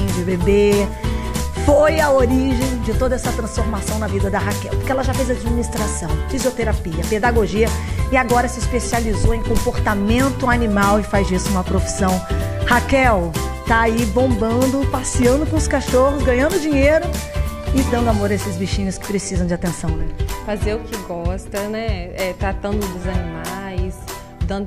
de bebê foi a origem de toda essa transformação na vida da Raquel, porque ela já fez administração, fisioterapia, pedagogia e agora se especializou em comportamento animal e faz disso uma profissão. Raquel tá aí bombando, passeando com os cachorros, ganhando dinheiro e dando amor a esses bichinhos que precisam de atenção, né? Fazer o que gosta, né? É, tratando dos animais, dando